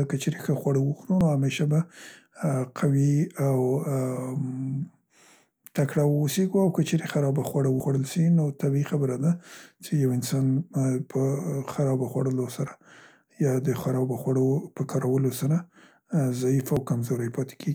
که چیرې ښه خواړه وخورو نو همیشه به ا ا قوي او ام تکړه واوسیګو او که چیرې خرابه خواړه وخوړل سي نو طبعي خبره ده چې ا ا چې یو انسان د خرابو خوړلو په خوړلو سره یا د خرابو خوړو په کارولو سره ضعیف کمزوری پاتې کیګي.